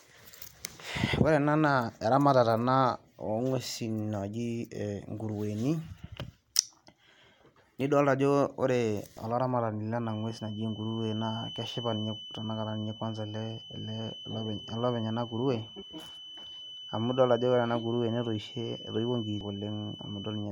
ore ena naa eramatare ena oo nguesin naji ngurueni, nidoolta ajo ore olaramatini lena ng'ues naji engurue naa keshipa ninye tenakata kuansa ele, ele openy ena kurue amu idoolta ajo ore ena kurue netoishe, eitiwuo nkiitin oleng, idol ninye